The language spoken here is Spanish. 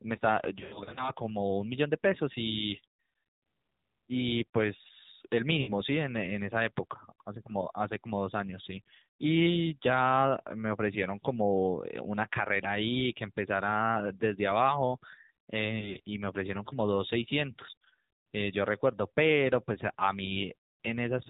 me está, yo ganaba como un millón de pesos y, y pues el mínimo, sí, en, en esa época, hace como, hace como dos años, sí. Y ya me ofrecieron como eh, una carrera ahí que empezara desde abajo eh, y me ofrecieron como dos seiscientos eh, yo recuerdo, pero pues a a mí en esa